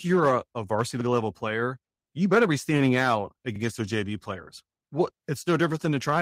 you're a, a varsity level player, you better be standing out against the JV players. What? it's no different than a tryout.